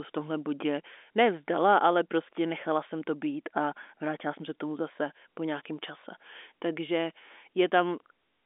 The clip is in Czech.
v tomhle bodě nevzdala, ale prostě nechala jsem to být a vrátila jsem se k tomu zase po nějakém čase. Takže je tam